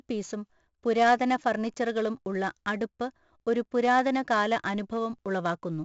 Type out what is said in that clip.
മാന്റൽപീസും പുരാതന ഫർണിച്ചറുകളും ഉള്ള അടുപ്പു ഒരു പുരാതന കാല അനുഭവം ഉളവാക്കുന്നു.